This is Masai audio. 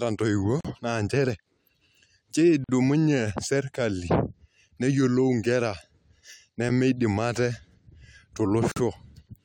ntoiwuo naa nchere, kedumunye sirkali neyiolou nkera nemeidim ate, tolosho.